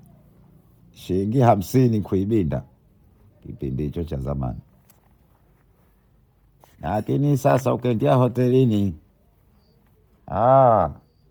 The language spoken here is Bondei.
shilingi hamsini kuidinda kipindihicho cha zamani. Lakini sasa ukiingia hotelini